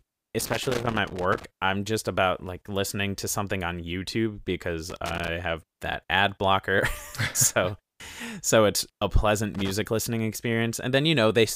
especially if I'm at work, I'm just about like listening to something on YouTube because I have that ad blocker. so. so it's a pleasant music listening experience and then you know they